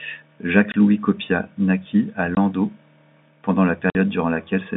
Jacques-Louis Copia naquit à Landau, pendant la période durant laquelle cette